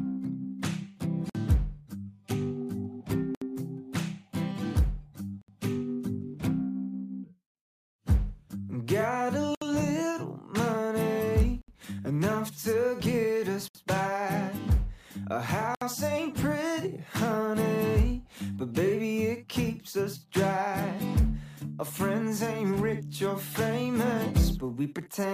Got a little money, enough to get us by. A house ain't pretty, honey, but baby, it keeps us dry. Our friends ain't rich or famous, but we pretend